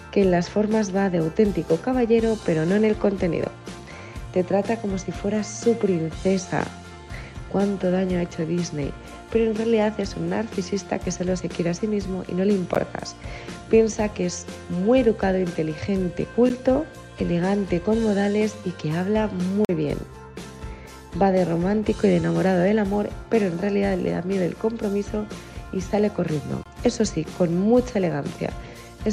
que en las formas va de auténtico caballero, pero no en el contenido. Te trata como si fueras su princesa. ¿Cuánto daño ha hecho Disney? Pero en realidad es un narcisista que solo se quiere a sí mismo y no le importas. Piensa que es muy educado, inteligente, culto, elegante, con modales y que habla muy bien va de romántico y de enamorado del amor, pero en realidad le da miedo el compromiso y sale corriendo. Eso sí, con mucha elegancia. Es